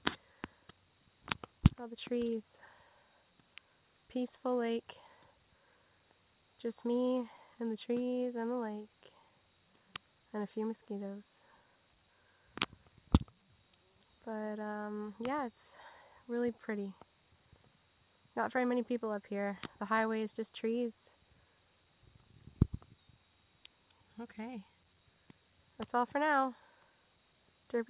all the trees, peaceful lake, just me and the trees and the lake, and a few mosquitoes. But um, yeah, it's really pretty. Not very many people up here. The highway is just trees. Okay. That's all for now. Derpy